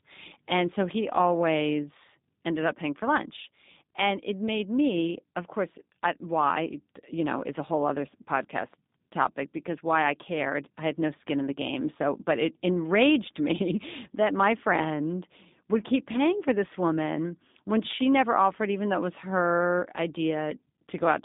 And so he always ended up paying for lunch. And it made me, of course, why, you know, is a whole other podcast topic because why I cared, I had no skin in the game. So, but it enraged me that my friend would keep paying for this woman when she never offered, even though it was her idea to go out